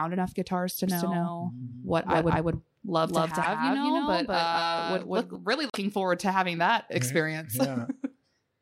enough guitars to know mm-hmm. what I would love to have, you know, but uh would look really looking forward to having that experience. Yeah.